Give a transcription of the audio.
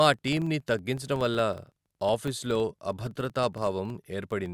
మా టీంని తగ్గించడం వల్ల ఆఫీసులో అభద్రతా భావం ఏర్పడింది.